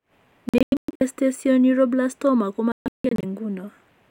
Ne ibu esthesioneuroblastoma ko making'en eng' ng'uno.